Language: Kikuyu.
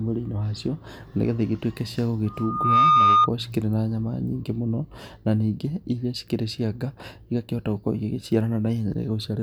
mwĩrĩ-inĩ wacio nĩgetha igĩtuĩke cia gũgĩtunguha na gũkorwo cikĩrĩ na nyama nyingĩ mũno na ningĩ irĩa cikĩrĩ ciaka igakĩhota gũkorwo igĩgĩciarana na ihenya na igagũiarĩra